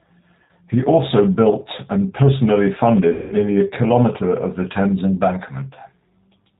He also built and personally funded nearly a kilometre of the Thames Embankment.